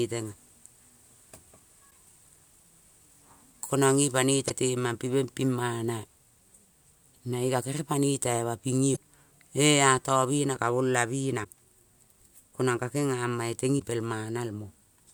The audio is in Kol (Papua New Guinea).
kengeteng. Ko nange panoi temampe meng ping manaea, nange kagerwe i panoi taima ping ingiong e ato bena ka bola menang konang ka kengaima teng pel manalo.